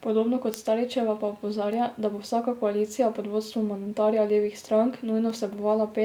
Podobno kot Staričeva pa opozarja, da bo vsaka koalicija pod vodstvom mandatarja levih strank nujno vsebovala